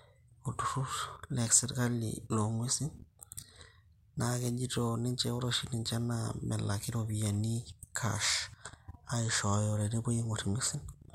olturrur le sirkali loo ng`uesin. Naa kejoito ninche ore oshi ninche naa melaki irropiyiani cash. Aishooyo tenepuoi aing`orr ing`uesin